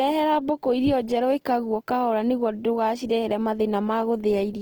Ũkĩrehera mbũkũ irio njerũ ĩka guo kahora niguo ndũgashirehere mathĩna ma gũthĩa irio